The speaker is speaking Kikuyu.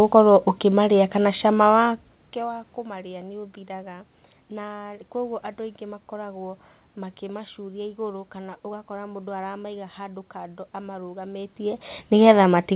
gukorwo ũkĩmaria kana cama wake wa kũmarĩa nĩ ũthiraga. Koguo andũ aingĩ makoragwo makĩmacuria igũrũ kana ũgakora mũndũ aramaiga handũ kando amarũgamĩtie nĩgetha